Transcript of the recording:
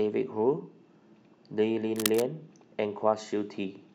David Kwo Lee Li Lian and Kwa Siew Tee